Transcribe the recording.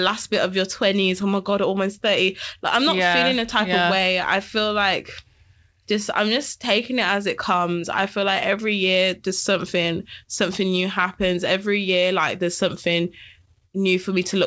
last bit of your 20s oh my god almost 30 like i'm not yeah, feeling the type yeah. of way i feel like just I'm just taking it as it comes. I feel like every year there's something something new happens. Every year like there's something new for me to look